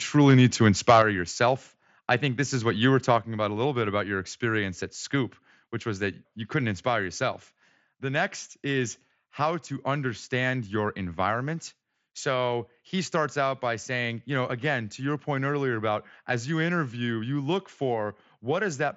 truly need to inspire yourself. I think this is what you were talking about a little bit about your experience at Scoop, which was that you couldn't inspire yourself. The next is how to understand your environment. So he starts out by saying, you know, again, to your point earlier about as you interview, you look for what is that